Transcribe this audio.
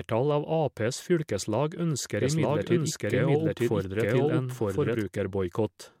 flertall av Aps fylkeslag ønsker imidlertid ikke å oppfordre til en forbrukerboikott.